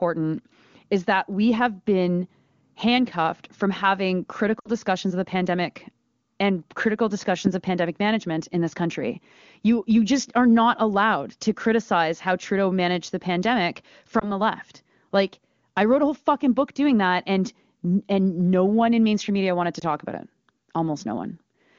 important is that we have been handcuffed from having critical discussions of the pandemic and critical discussions of pandemic management in this country. You you just are not allowed to criticize how Trudeau managed the pandemic from the left. Like I wrote a whole fucking book doing that and and no one in mainstream media wanted to talk about it. Almost no one.